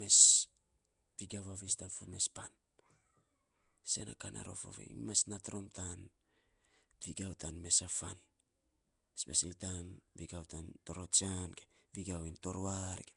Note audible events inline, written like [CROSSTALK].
[NOISE] vavis tan fo mes pan [NOISE] sen na ka na rof ovei nyi mas nat rom tan vigiau tan mes a fan especially tan vigiau tan torotsian ge vigiau iny toruar ge